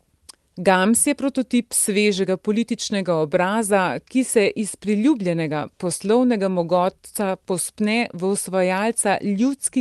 Gams je prototip svežega političnega obraza, ki se iz priljubljenega poslovnega mogotca povzpne v osvajalca ljudskih